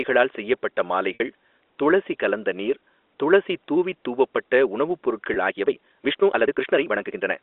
இலைகளால் செய்யப்பட்ட மாலைகள், துளசி கலந்த நீர், துளசி தூவித் தூவப்பட்ட உணவுப் பொருட்கள் ஆகியவை விஷ்ணு அல்லது கிருஷ்ணரை வணங்குகின்றன.